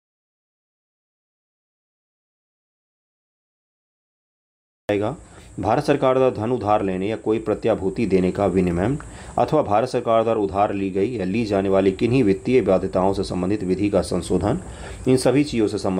जाएगा भारत सरकार द्वारा धन उधार लेने या कोई प्रत्याभूति देने का विनिमय अथवा भारत सरकार द्वारा उधार ली गई या ली जाने वाली किन्हीं वित्तीय बाध्यताओं से संबंधित विधि का संशोधन इन सभी चीज़ों से संबंधित